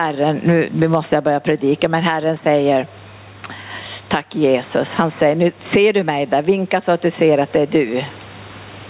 Herren, nu måste jag börja predika, men Herren säger Tack Jesus. Han säger, nu ser du mig där, vinka så att du ser att det är du.